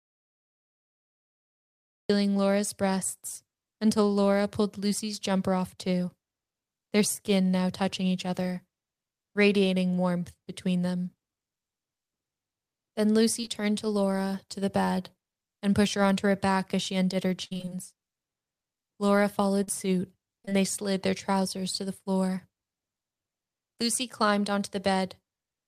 feeling Laura's breasts until Laura pulled Lucy's jumper off too, their skin now touching each other, radiating warmth between them. Then Lucy turned to Laura to the bed and pushed her onto her back as she undid her jeans. Laura followed suit, and they slid their trousers to the floor. Lucy climbed onto the bed,